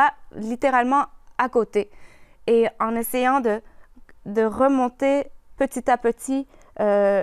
va littéralement à côté. Et en essayant de, remonter petit à petit euh,